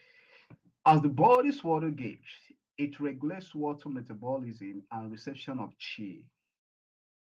As the body's water gate, it regulates water metabolism and reception of qi.